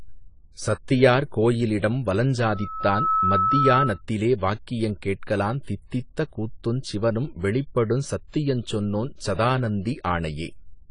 சத்தியார் கோயி லிடம்வலஞ் சாதித்தான் மத்தியா னத்திலே வாக்கியங் கேட்கலாந் தித்தித்த கூத்துஞ் சிவனும் வெளிப்படுஞ் சத்தியஞ் சொன்னோஞ் சதாநந்தி ஆணையே.